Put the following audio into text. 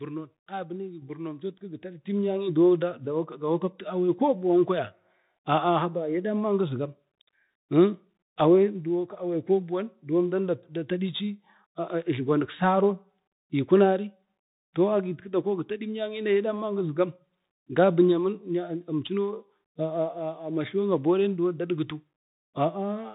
ukburnon abunegi ukburom cona gi taɗi umyanyi kwaya ga wakapti nen awe kaɓuwan kwaya aa yaɗon nəm gijgam, awen duwa awe kwobuwa duwon datadki utlegwe nik saron i kunari to agidku gitaɗi imyanyi kwaya ya ɗamman jisgagam, gabi tlamin incino matluwan aboren dan dadgitu a'a